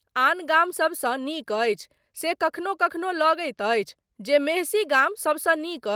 आन गाम सबसँ नीक अछि से कखनो कखनो लगैत अछि जे मेहषी गाम सबसँ नीक